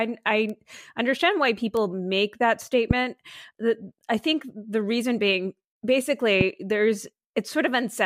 I, I understand why people make that statement. The, I think the reason being basically there's it's sort of